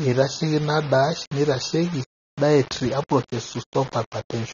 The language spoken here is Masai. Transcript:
eitasheiki ina dash neitasheiki dietry approaches to stop hypertention